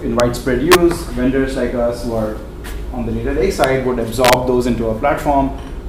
in widespread use. Vendors like us who are on the data lake side would absorb those into a platform,